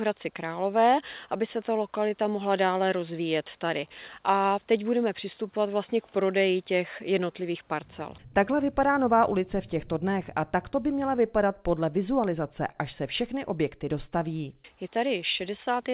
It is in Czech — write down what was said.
Hradci Králové, aby se ta lokalita mohla dále rozvíjet tady. A teď budeme přistupovat vlastně k prodeji těch jednotlivých parcel dál. Takhle vypadá nová ulice v těchto dnech a takto by měla vypadat podle vizualizace, až se všechny objekty dostaví. Je tady 61